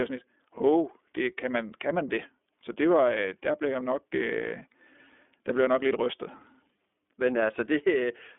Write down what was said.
var sådan et, oh, det, kan, man, kan man det? Så det var, øh, der blev jeg nok, øh, der blev jeg nok lidt rystet. Men altså, det, øh,